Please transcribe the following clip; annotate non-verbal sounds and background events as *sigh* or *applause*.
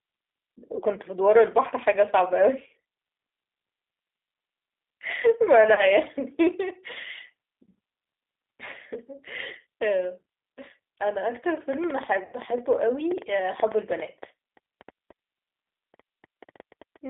وكنت في دوار البحر حاجة صعبة اوي *laughs* فلا يعني *laughs* انا اكتر فيلم بحب بحبه قوي آه، حب البنات